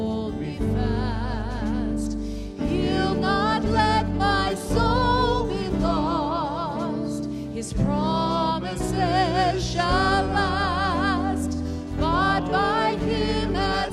deixar.